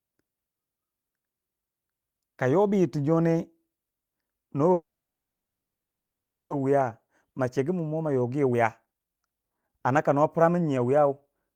kayobu yir ti nyone nuwa wu wiya, ma chegu min mo ma yogi wu wiya ana ka nwa pira min nyiyau wiyau